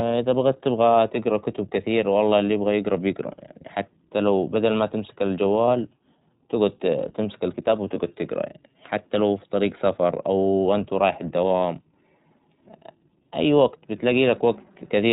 إذا بغيت تبغى تقرا كتب كثير والله اللى يبغى يقرا بيقرا ، حتى لو بدل ما تمسك الجوال ، تقعد تمسك الكتاب وتقعد تقرا حتى لو فى طريق سفر أو وأنت رايح الدوام ، أى وقت بتلاقيلك وقت كثير